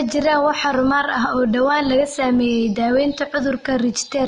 jiraan wax horumar ah oo dhowaan laga sameeyay daawaynta cudurka Richterka?